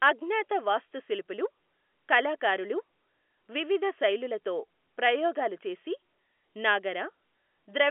అజ్ఞాత వాస్తుశిల్పులు, కళాకారులు వివిధ శైలులతో ప్రయోగాలు చేసి, నాగర,